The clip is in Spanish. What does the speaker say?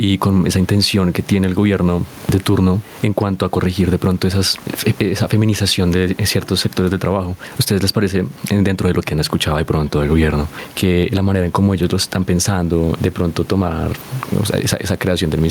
y con esa intención que tiene el gobierno de turno en cuanto a corregir de pronto esas, esa feminización de ciertos sectores de trabajo. ¿Ustedes les parece, eh, dentro de lo que han escuchado de pronto del gobierno, que la manera en cómo ellos lo están pensando, de pronto tomar esa, esa, creación del